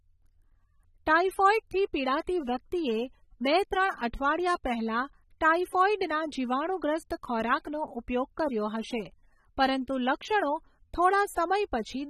ટાઈફૉઈડથી પીડાતી વ્યક્તિએ બે ત્રણ અઠવાડિયા પહેલાં ટાઈફૉઈડના જીવાણુંગ્રસ્ત ખોરાકનો ઉપયોગ કર્યો હશે, પરંતુ લક્ષણો થોડા સમય પછી